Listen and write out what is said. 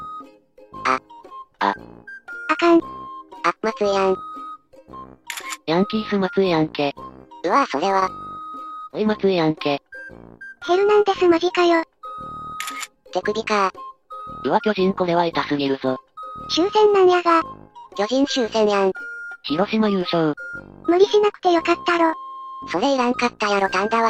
ああかんあ松井やんヤンキース松井やんけうわそれはおい松井やんけヘルナンデスマジかよ手首かうわ巨人これは痛すぎるぞ。終戦なんやが。巨人終戦やん。広島優勝。無理しなくてよかったろ。それいらんかったやろ、ンダは